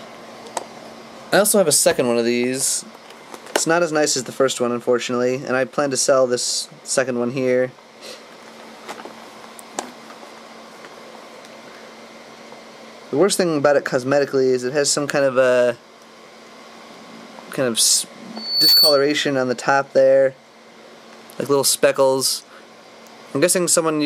I also have a second one of these. It's not as nice as the first one, unfortunately, and I plan to sell this second one here. The worst thing about it cosmetically is it has some kind of a kind of discoloration on the top there, like little speckles. I'm guessing someone